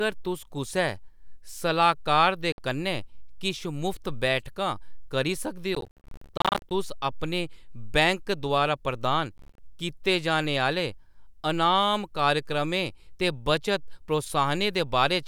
तुस कुसै सलाह्‌‌‌कार दे कन्नै किश मुफ्त बैठकां करी सकदे ओ, तां तुस अपने बैंक द्वारा प्रदान कीते जाने आह्‌‌‌ले अनाम कार्यक्रमें ते बचत प्रोत्साहनें दे बारे